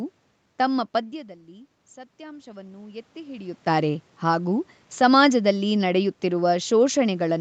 ತಮ್ಮ ಪದ್ಯದಲ್ಲಿ ಸತ್ಯಂಶವನ್ನು ಎತ್ತಿಹಿಡಿಯುತ್ತಾರೆ ಹಾಗೂ ಸಮಾಜದಲ್ಲಿ ನಡೆಯುತ್ತಿರುವ ಶೊಷಣೆಗಳನ್ನು